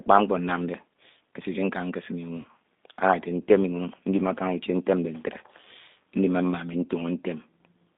akpa mkpo nnamde esid nka nkesim inwoñ ndipie kaña itie ntemde ntre ndime ma